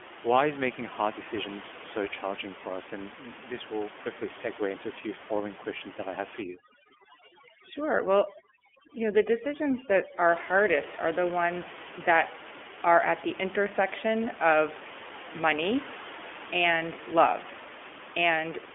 why is making hard decisions so challenging for us? And this will hopefully segue into a few following questions that I have for you. Sure. Well, you know, the decisions that are hardest are the ones that are at the intersection of money and love. And